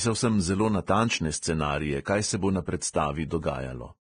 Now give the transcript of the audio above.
Pisal sem zelo natančne scenarije, kaj se bo na predstavi dogajalo.